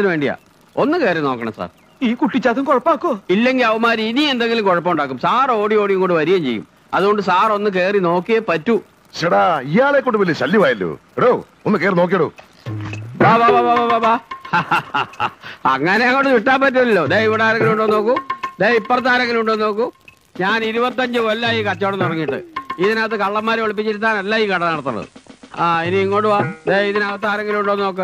വേണ്ടിയാ ഒന്ന് കയറി നോക്കണം സാർ ഈ കുട്ടി ചതും കുഴപ്പാക്കോ ഇല്ലെങ്കിൽ അവന്മാർ ഇനി എന്തെങ്കിലും കുഴപ്പമുണ്ടാക്കും സാർ ഓടി ഓടി ഇങ്ങോട്ട് വരികയും ചെയ്യും അതുകൊണ്ട് സാർ ഒന്ന് കയറി നോക്കിയേ പറ്റൂ ചേടാ ഇയാളെ കൊണ്ട് വലിയ ശല്യമായല്ലോ എടോ ഒന്ന് കയറി നോക്കിയടോ വാ വാ വാ വാ വാ, അങ്ങനെ അങ്ങോട്ട് കിട്ടാൻ പറ്റില്ലല്ലോ ദേ ഇവിടെ ആരെങ്കിലും ഉണ്ടോ നോക്കൂ ദേ ഇപ്പുറത്ത് ആരെങ്കിലും ഉണ്ടോ എന്ന് നോക്കൂ ഞാൻ ഇരുപത്തഞ്ച് കൊല്ലമായി ഈ കച്ചവടം തുടങ്ങിയിട്ട് ഇതിനകത്ത് കള്ളന്മാരെ ഒളിപ്പിച്ചിരുത്താനല്ല ഈ കട നടത്തുന്നത് ആ ഇനി ഇങ്ങോട്ട് വാ ദേ ഇതിനകത്ത് ആരെങ്കിലും ഉണ്ടോ നോക്ക്